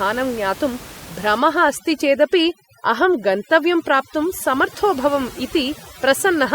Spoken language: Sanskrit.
स्थानं ज्ञातुं भ्रमः अस्ति चेदपि, अहं गन्तव्यं प्राप्तुं समर्थोऽभवम् इति प्रसन्नः